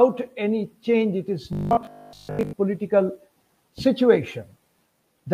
any change. It is not a static political situation. The